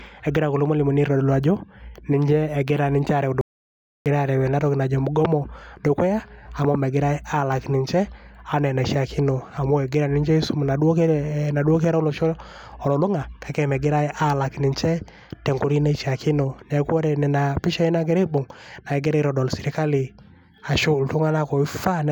egira kulo mwaliumuni aitodolu ajo ninche egira areu ninche egira areu ena toki najo mgomo dukuya amu megirae alak ninche anaa enaishiaakino. amu egira ninche aisum ina duoo kera olosho olulunga kake megirae alak ninche tenkoitoi naishiaakino. niaku ore nena pishai nagira aibung naa kegira aitodol sirkali ashu iltunganak oifaa